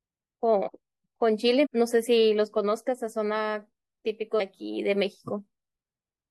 con, con chile. No sé si los conozcas, son ah, típicos aquí, de México.